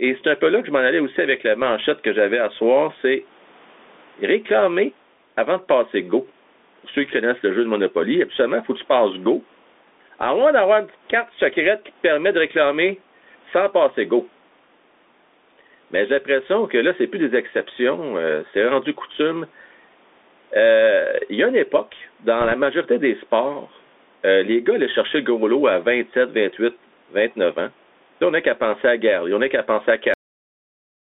Et c'est un peu là que je m'en allais aussi avec la manchette que j'avais à soir, c'est réclamer avant de passer Go. Pour ceux qui connaissent le jeu de Monopoly, absolument, il faut que tu passes Go. À moins d'avoir une carte secrète qui te permet de réclamer sans passer Go. Mais j'ai l'impression que là, ce n'est plus des exceptions, euh, c'est rendu coutume. Euh, il y a une époque, dans la majorité des sports, euh, les gars allaient chercher Golo à 27, 28, 29 ans. on n'a qu'à penser à Gary, on n'a qu'à penser à Carey pour